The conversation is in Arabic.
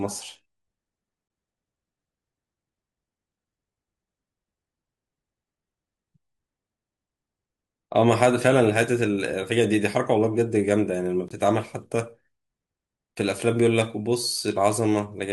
المصري اه ما حد فعلا حته الفكره دي دي حركه والله بجد جامده يعني لما بتتعمل حتى في الافلام بيقول لك بص العظمه